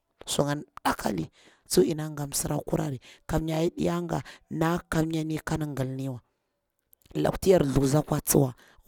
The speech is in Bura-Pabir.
in nga msirakura ri kamyar nda ɗa kam nyani kaɗi ngalni wa, luktu yar thusi tsuwa,